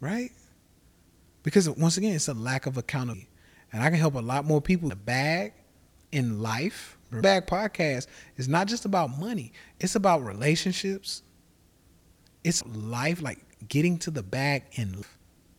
right? because once again it's a lack of accountability and i can help a lot more people the bag in life remember bag podcast is not just about money it's about relationships it's life like getting to the bag in